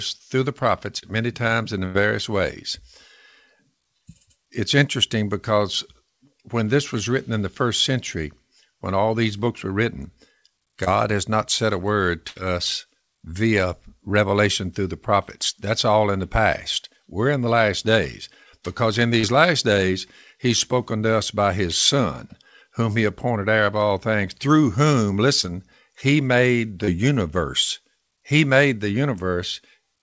through the prophets at many times and in various ways. It's interesting because when this was written in the first century, when all these books were written, God has not said a word to us via revelation through the prophets. That's all in the past. We're in the last days because in these last days he's spoken to us by his Son, whom he appointed heir of all things, through whom, listen, he made the universe. He made the universe.